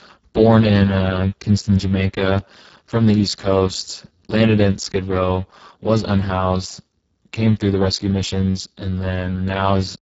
Born in uh, Kingston, Jamaica, from the East Coast, landed in Skid Row, was unhoused, came through the rescue missions and then now is